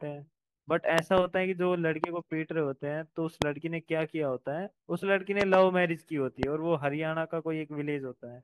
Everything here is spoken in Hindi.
हैं बट ऐसा होता है कि जो लड़के को पीट रहे होते हैं तो उस लड़की ने क्या किया होता है उस लड़की ने लव मैरिज की होती है और वो हरियाणा का कोई एक विलेज होता है